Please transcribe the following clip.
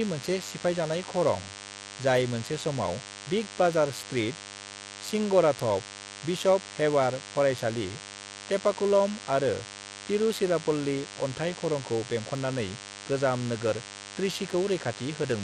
मोनसे सिफायजानाय खरं जाय मोनसे समाव big bazaar street, Singarathope, bishop Heber फरायसालि, टेपाकुलम आरो तिरुचिरापल्ली अनथाइ खरंखौ बेंखननानै गोजाम नोगोर त्रिचीखौ रैखाथि होदोंमोन।